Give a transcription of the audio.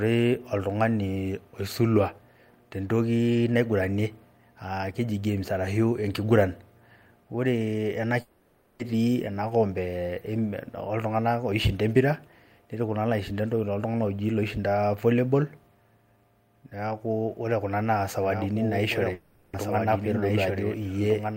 oltung'ani oisulwa te ntoki naiguranie um keji gift te enkiguran. Ore ena netii ena kompee o iltung'ana oishinda empira, netii lo kulie tung'ana oishinda volleyball. Neaku ore Kuna naa isawadini naishori oltung'ana otadua ajo iyie